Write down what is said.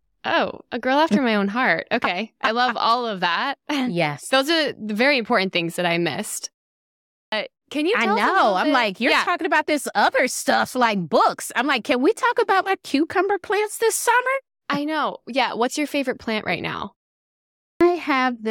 Oh, a girl after my own heart. Okay. I love all of that. Yes. Those are very important things that I missed. Uh, can you? I know. I'm bit? like, you're yeah. talking about this other stuff like books. I'm like, can we talk about my cucumber plants this summer? I know. Yeah. What's your favorite plant right now? have